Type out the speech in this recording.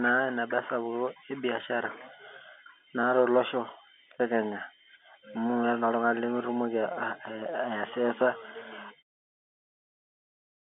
enabaa biashara tolosho lekenya aitumia naa